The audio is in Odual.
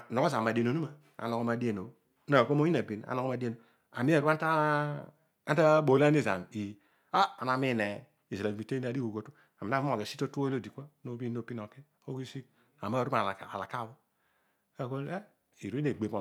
nogho zami madien onuma pano onogho pu naagho moyiin abin aami nara moghi osi to tu ooy lo dikna pruobhin zina oki oghi usi ami naru ma alaka bho neeghol eh, iruedio egbebh